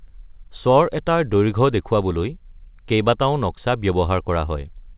স্বৰ এটাৰ দৈৰ্ঘ্য দেখুৱাবলৈ, কেইবাটাও নক্সা ব্যৱহাৰ কৰা হয়।